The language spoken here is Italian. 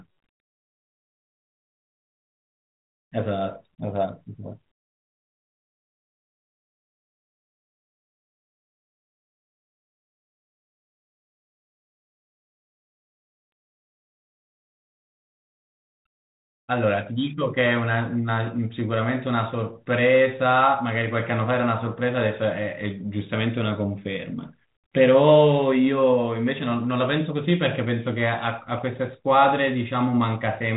Esatto, esatto, esatto. Allora, ti dico che è una- una- sicuramente una sorpresa, magari qualche anno fa era una sorpresa, adesso è, è giustamente una conferma. Però io invece non, non la penso così perché penso che a, a queste squadre, diciamo, manca